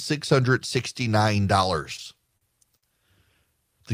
$98,669. The